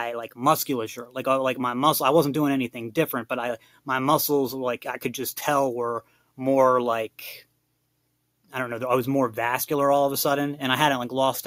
like musculature, like uh, like my muscle. I wasn't doing anything different, but I my muscles like I could just tell were more like I don't know. I was more vascular all of a sudden, and I hadn't like lost